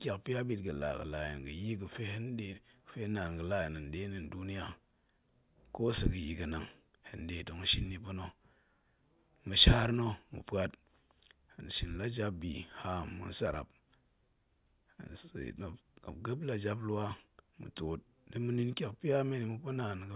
tyakpya bit ga̱la hen nda̱ yii ga̱fe hen nɗe ga̱fe naan ga̱la hen nɗe nɗa̱a̱n duniya, ko sek yii ga̱nang, hen nɗe tong shin yi pa̱na̱, ma̱ shaar na̱ mapuat hen suin la jabbi haam ma̱ sarrap hen tseet, muop, muop gep ha jap lura, ma̱twoot do ma̱ nin tyakpya men yi ma̱pa̱ naan